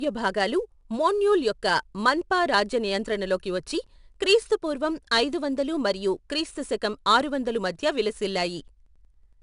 భాగాలు మోన్యుల్ యొక్క మన్పా రాజ్య నియంత్రణలోకి వచ్చి, క్రీస్తు పూర్వం ఐదు వందలు మరియు క్రీస్తు శకం ఆరు వందలు మధ్య విలసిల్లాయి.